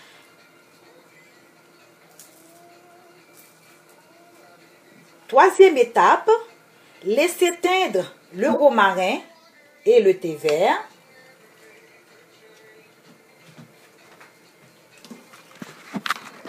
Troisième étape, laissez éteindre le romarin et le thé vert.